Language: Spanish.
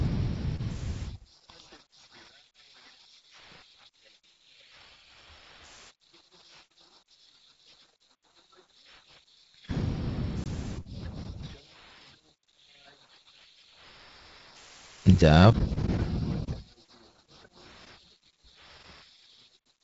Ya,